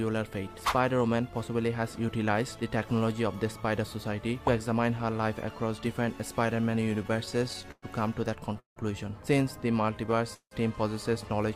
fate. Spider-Man possibly has utilized the technology of the Spider Society to examine her life across different Spider-Man universes to come to that conclusion. Since the multiverse team possesses knowledge